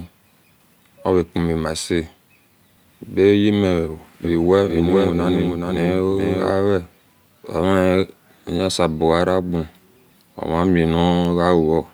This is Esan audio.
ovepavimose bayemivawe amwwinani migawie wemahi ovaseboariga omamiano gaou